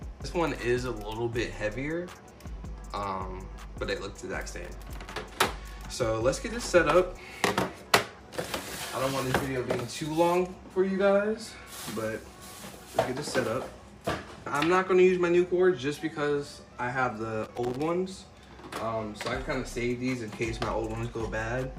This one is a little bit heavier, um, but they look the exact same. So let's get this set up don't want this video being too long for you guys, but let's get this set up. I'm not going to use my new cords just because I have the old ones. Um, so I can kind of save these in case my old ones go bad.